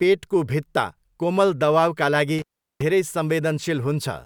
पेटको भित्ता कोमल दबाउका लागि धेरै संवेदनशील हुन्छ।